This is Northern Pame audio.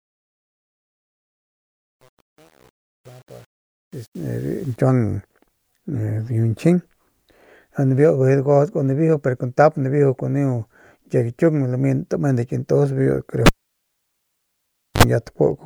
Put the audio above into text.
y biu sankajaut ki xchjuep ljiua xchjuep de rañkiuan de biñjin biu bijiy daguajaudk dabiju pero kantap nabiju kuniu ñkie gakiung bijiy tame nda ki ntus bijiy kiriuaja ya tapu